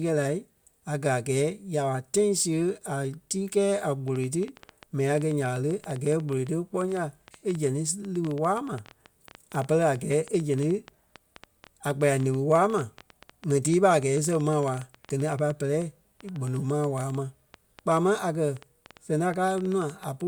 kɛi lai a gaa a gɛɛ ya wa tãi siɣe a tii kɛɛ a gboloi ti mɛni a kɛi nya ɓa le, a gɛɛ gboloi ti e kpɔŋ ya e zɛŋ ti liɓi waa maa a pɛlɛ a gɛɛ í zɛŋ ti; a kpɛɛ a liɓi waa ma ŋa tii ɓa a gɛɛ e sɛŋ maa waa. Gɛ ni a pai pɛlɛ gbono maa waa ma. Kpaa máŋ a kɛ̀ sɛŋ ta káa nûa a pú